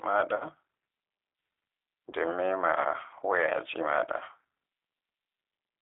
maada nden mema wayaaji maada